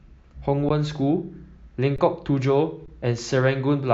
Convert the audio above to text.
Hong Wen School Lengkok Tujoh and Serangoon